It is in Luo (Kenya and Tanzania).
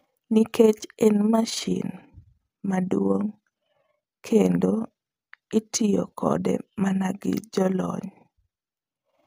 nikech en mashin maduong' kendo itiyo kode mana gi jolony.